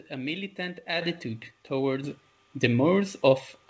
a militant attitude towards the Moors of